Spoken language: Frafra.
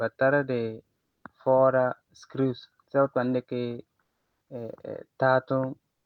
ba tara di fɔɔra screws (sɛba ti ba ni dikɛ taatum